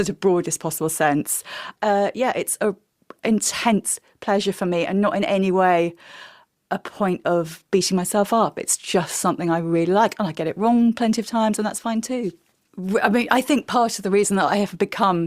sort of broadest possible sense. Uh, yeah, it's an intense pleasure for me and not in any way a point of beating myself up. It's just something I really like and I get it wrong plenty of times and that's fine too. I mean, I think part of the reason that I have become